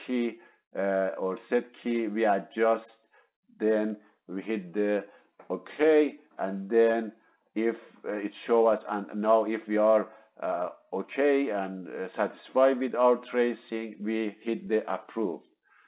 key uh, or set key we adjust then we hit the ok and then if uh, it show us and now if we are uh, okay and uh, satisfied with our tracing we hit the approve